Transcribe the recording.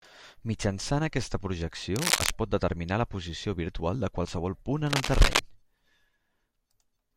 Mitjançant aquesta projecció, es pot determinar la posició virtual de qualsevol punt en el terreny.